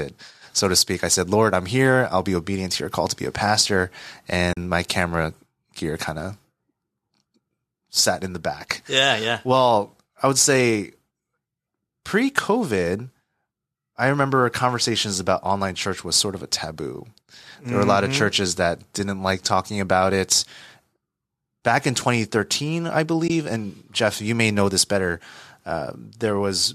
so to speak. I said, Lord, I'm here. I'll be obedient to your call to be a pastor. And my camera gear kind of sat in the back. Yeah, yeah. Well, I would say pre COVID, I remember conversations about online church was sort of a taboo. There mm-hmm. were a lot of mm-hmm. churches that didn't like talking about it. Back in 2013, I believe, and Jeff, you may know this better. Um, there was